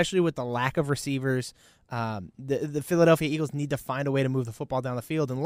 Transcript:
especially with the lack of receivers. Um, the the Philadelphia Eagles need to find a way to move the football down the field, and